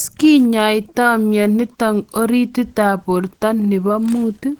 kinyaitaa mionitok oritit ap porto nepoo muut?